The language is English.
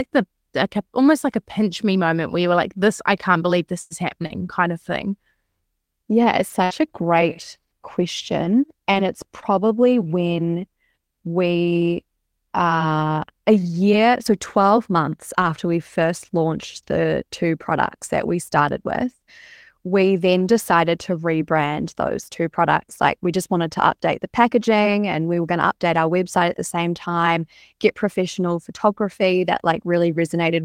like the like a, almost like a pinch me moment where you were like this i can't believe this is happening kind of thing yeah it's such a great question and it's probably when we uh, a year, so 12 months after we first launched the two products that we started with, we then decided to rebrand those two products. Like we just wanted to update the packaging and we were going to update our website at the same time, get professional photography that like really resonated